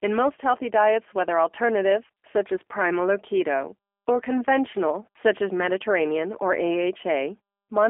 In most healthy diets, whether alternative, such as primal or keto, or conventional, such as Mediterranean or AHA,